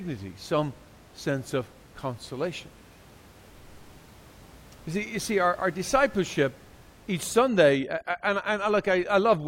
dignity, some sense of consolation. You see, you see our, our discipleship each Sunday, and, and, and look, I, I, love we